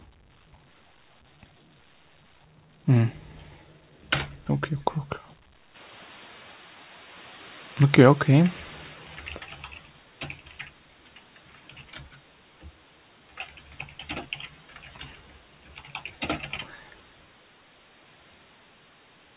ujú. Ok, ok, ok. Ok, ok.